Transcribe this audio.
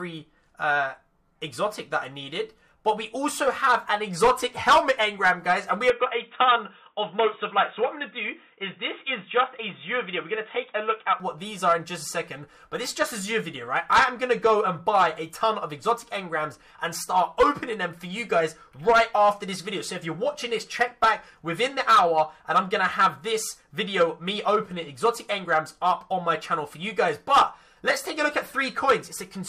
every uh, exotic that I needed. But we also have an exotic helmet engram, guys. And we have got a ton of motes of light. So what I'm going to do is this is just a Xur video. We're going to take a look at what these are in just a second. But this is just a Xur video, right? I am going to go and buy a ton of exotic engrams and start opening them for you guys right after this video. So if you're watching this, check back within the hour. And I'm going to have this video, me opening exotic engrams up on my channel for you guys. But let's take a look at three coins. It's a